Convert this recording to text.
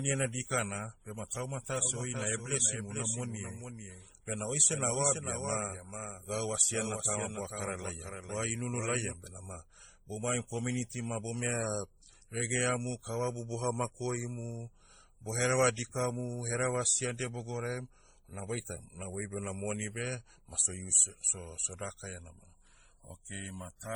ena dika na, bema tauma tase oina blesimu una moni ai, bena oisena oabia ma, gau asian na ta ma boa kara laiam. Boa inunu laiam benama, bomaim community ma bomeha, regeamu. Kavabu boha makoimu, bohereva dikamu, hereva asiandia bogouraim. Unabe oitam, unabe oibe una moni beh, ma so ius, so- so dakaia namona. Okay ma ta